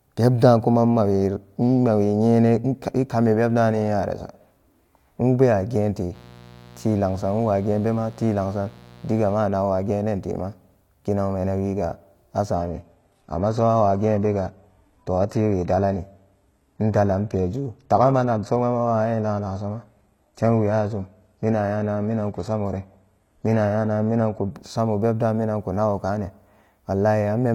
bebdan kuma mawe-inmawe nyinan e kami bebda ne nyareso in bewe gente tilangsan inwa genbema ti langsan digama anagwa gen dente ma ginagmanan wiga asami amma sog awugenbega to atewe dalani in dalan inpéju tagama nagsoma mawayi laalansoma temwe ajum minan a nya nagan minan ku samore mina anya nagan minaku samo bebda minanku nago kane wallahi an